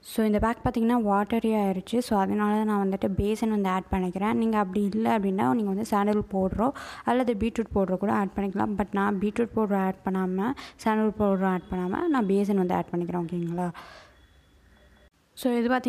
so இந்த pack பார்த்திங்கன்னா watery ஆயிடுச்சு ஸோ அதனால நான் வந்துட்டு பேசன் வந்து ஆட் பண்ணிக்கிறேன் நீங்கள் அப்படி இல்லை அப்படின்னா நீங்கள் வந்து சாண்டல் பவுட்ரோ அல்லது பீட்ரூட் பவுட்ரோ கூட ஆட் பண்ணிக்கலாம் பட் நான் பீட்ரூட் பவுட்ரு ஆட் பண்ணாமல் சாண்டல் பவுட்ரு ஆட் பண்ணாமல் நான் பேசன் வந்து ஆட் பண்ணிக்கிறேன் ஓகேங்களா ஸோ இது